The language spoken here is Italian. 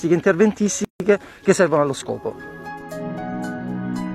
interventistiche che servono allo scopo.